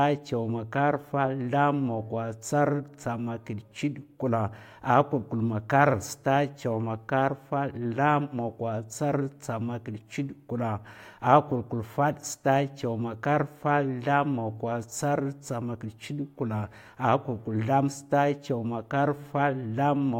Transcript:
chaw, makar, fad, zlam, mokwa, tsarrd, tsamakid, chudè, kulla. A kulkul makar. staɗ, chaw, makar, fad, zlam, mokwa, tsarrd, tsamakid, chudè, kulla. A kulkul fad. stad, chaw, makar, fad, zlam, mokwa, tsarrd, tsamakid, chudè, kulla. A kulkul zlam. tsad, chaw, makar, fad, zlam,